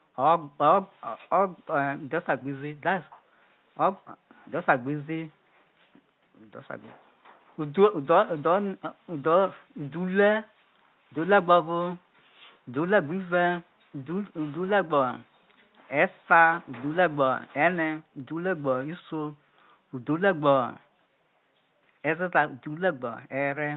O o e udhosa izi udho udho ne udho ule udhu le gbo ovo udhu legbo ive udhu legbo esa udhu legbo ene udhule gbo iso udhu legbo ezeza udhulegbo ile